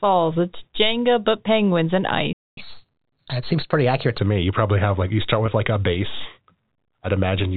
falls. It's Jenga, but penguins and ice. It seems pretty accurate to me. You probably have like, you start with like a base. I'd imagine you